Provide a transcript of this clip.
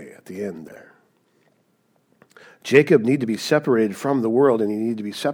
at the end there. Jacob needed to be separated from the world and he needed to be